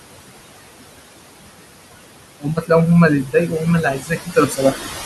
هم تلاقيهم هم اللي اتضايقوا وهم اللي عايزينك انت اللي تصالحهم